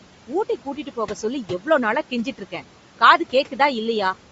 ஊட்டி கூட்டிட்டு போக சொல்லி எவ்ளோ நாளா கெஞ்சிட்டு இருக்கேன்? காது கேக்குதா, இல்லையா?